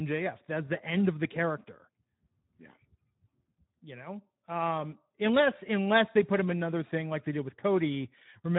MJF. That's the end of the character. Yeah. You know? Um, unless unless they put him another thing like they did with Cody,